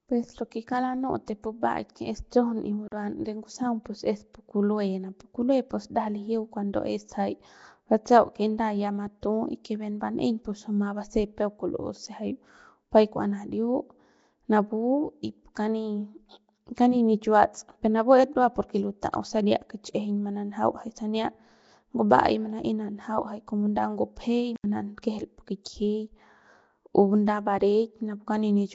Pus de kauk lanu'ut de pu mba'aik que es tsojon y buruan de ngusaung pus es pu kulue napu kulue pus ndajap lijiu cuando es jay batsau nda ya matu y que bien ban'eiñ ous juy ma basep peuk kul'us se jay bupay kua nariu napu y pu kani nichiuats per napu es ndua porque luta'au saria kichꞌijiñ mananjau jay sania nguba'ai manaey nanjau jay como nda ngupjey manakejel pu kikjiy o nda bareik napu kani